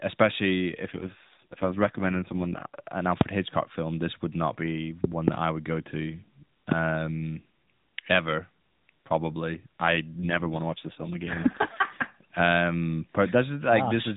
especially if it was, if I was recommending someone uh, an Alfred Hitchcock film, this would not be one that I would go to, um, ever probably. I never want to watch this film again. um, but that's just like Gosh. this is